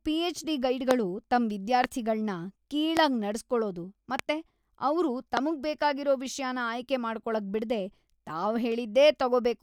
PhD. ಗೈಡ್‌ಗಳು ತಮ್ ವಿದ್ಯಾರ್ಥಿಗಳ್ನ ಕೀಳಾಗ್‌ ನಡ್ಸ್‌ಕೊಳದು ಮತ್ತೆ ಅವ್ರು ತಮ್ಗ್‌ ಬೇಕಾಗಿರೋ ವಿಷ್ಯನ ಆಯ್ಕೆ ಮಾಡ್ಕೊಳಕ್‌ ಬಿಡ್ದೇ ತಾವ್‌ ಹೇಳಿದ್ದೇ ತಗೊಬೇಕೂಂತ